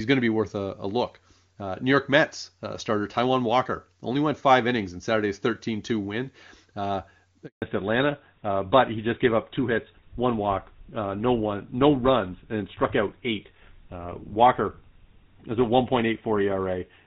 going to be worth a, a look. Uh, New York Mets starter Taijuan Walker only went five innings in Saturday's 13 2 win. Uh, against Atlanta, uh, but he just gave up two hits, one walk, uh, no one, no runs, and struck out eight. Uh, Walker has a 1.84 ERA,